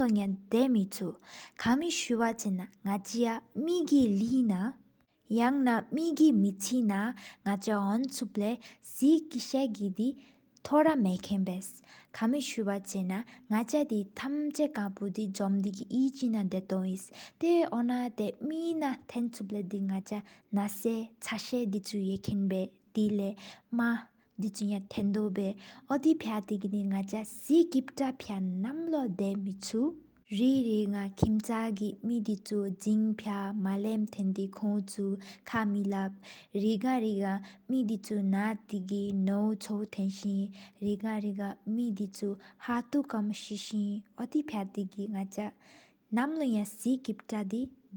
ཀ་མི་སུ་བ་ཆེ་ན་ནག་ཆ་མེ་གི་ལེ་ན། ཡ་ན་མེ་གི་མེ་ཅི་ན་ནག་ཆ་ཧོན་ཆུ་ལེ། སེ་ཀེ་ས་དེ་གི་ཐོ་ར་མེཀེན་བེ། ཀ་མི་སུ་བ་སེ་ན་ན་ག་ཐམ་ཆ་ཟོམ་དེ་གི། ཡེ་གཅིག་ན་ད་ཏོའོ་ཨིན་ཏེ་ཨོ་ན་མེ་ན། མེ་ན་ཐེ་ཆུབ་ན་ནཱ་ས་ཆེན་བེ། ཏེ་དེ་ལེ་མཀེ་དི་ཆུ་ཡ་ཐེན་དོ་བེ། ཨོ་དེ་ཕྱ་ཐེ་གི་ནག་ཆ་སེ་ཀེབ་ཏ་ཕྱ་ཐེ་གི། ནམ་ལོ་ཡ་དེ་མེ་ཆུ་རེ་རེ་ག་ཀིམ་ཆ། གི་མེ་དི་ཆུ་ཟིང་ཕྱ་མ་ལམ་ཐེན་དི། ཁོའོ་ཆུ་ཁ་མེ་ལབ། རེ་ག་རེ་ག་མེ་དི་ཆུ་ནཽོ་ཆོ་ཐེ་སེ། རེ་ག་གེ་ར་མེ་དི་ཆུ་ཧ་ཐུབ་ཀམ་སི་ཤ། ཨོ་དེ་ཕྱ་ནག་ཆ་ནམ་ལོ་ཡ། སེ་ཀེད་པ་དི་དེཀ་མེ་ཆུ།